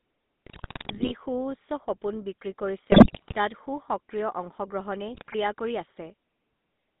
যি সুউচ্চ সপোন বিক্ৰী কৰিছে তাত সুসক্ৰিয় অংশগ্ৰহণে ক্ৰিয়া কৰি আছে